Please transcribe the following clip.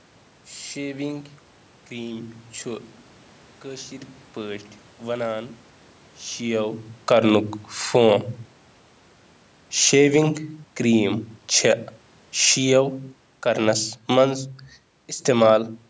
کریم shave کرنُک مقصد چھُ داڑھی ژٹنہٕ خٲطرٕ استعمال